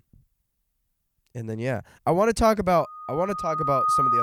and then yeah, I want to talk about I want to talk about some of the